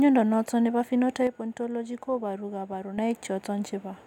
Mnyondo noton nebo Phenotype Ontology koboru kabarunaik choton chebo